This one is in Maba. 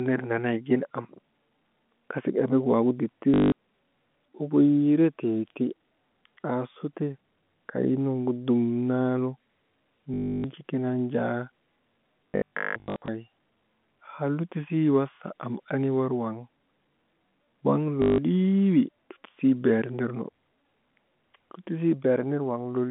ner nanaygin kasik embek waagu dittir owuyiretee ti, aasuti kaynuŋgu dumnaanu, ninjikinan jaa tek kan tokoy, haa lutisii wasa am aniwar waŋ waŋ lolii wi lutisii beer nirnu, lutisii beer nirnu